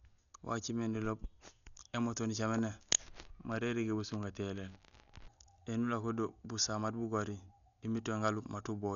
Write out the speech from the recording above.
Wacimé niloob émoto nicaméné mara érégé bqasum gatéyiléén. Éni ulako do, busaha mat bugori, émiit yon galub mat ubooj